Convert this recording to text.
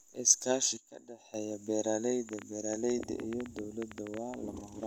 Iskaashi ka dhexeeya beeralayda, beeraleyda, iyo dawladda waa lama